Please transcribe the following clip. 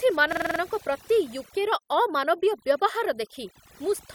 ଶରଣାର୍ଥୀମାନଙ୍କ ପ୍ରତି ୟୁ.କେ.ର ଅମାନବୀୟ ବ୍ୟବହାର ଦେଖି ମୁଁ